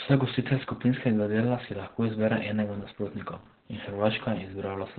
Vsak gostitelj skupinskega dela si lahko izbere enega nasprotnika in Hrvaška je izbrala